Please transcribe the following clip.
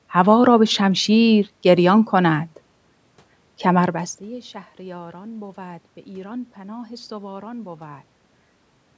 هوا را به شمشیر گریان کند کمربسته شهریاران بود به ایران پناه سواران بود